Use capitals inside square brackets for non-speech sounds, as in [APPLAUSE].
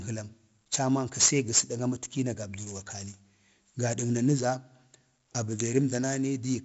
halam camun ka ben [HESITATION] [UNINTELLIGIBLE] caman na nəza a baderi əmdan anayi digi